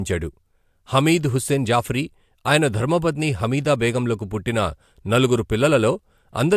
జన్మించాడు, హమీద్ హుస్సేన్ జాఫ్రీ, ఆయన ధర్మపత్ని హమీదా బేగంలకు పుట్టిన నలుగురు పిల్లలలో